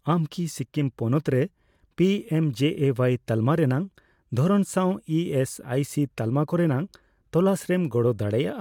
ᱟᱢ ᱠᱤ ᱥᱤᱠᱤᱢ ᱯᱚᱱᱚᱛ ᱨᱮ ᱯᱤᱮᱢᱡᱮᱮᱣᱟᱭ ᱛᱟᱞᱢᱟ ᱨᱮᱱᱟᱜ ᱫᱷᱚᱨᱚᱱ ᱥᱟᱣ ᱤ ᱮᱥ ᱟᱭ ᱥᱤ ᱛᱟᱞᱢᱟ ᱠᱚᱨᱮᱱᱟᱜ ᱛᱚᱞᱟᱥᱨᱮᱢ ᱜᱚᱲᱚ ᱫᱟᱲᱮᱭᱟᱜᱼᱟ